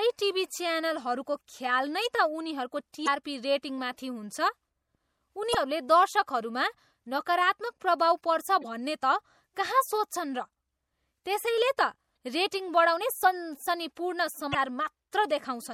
TV च्यानलहरूको ख्याल नै त उनीहरूको टिआरपी रेटिङमाथि हुन्छ। उनीहरूले दर्शकहरूमा नकारात्मक प्रभाव पर्छ भन्ने त कहाँ सोच्छन् र? त्यसैले त रेटिङ बढाउने सनसनीपूर्ण समाचार मात्र देखाउँछन्।